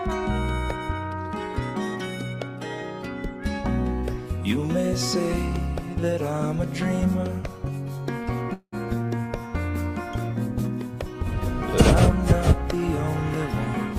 You may say that I'm a dreamer, but I'm not the only one.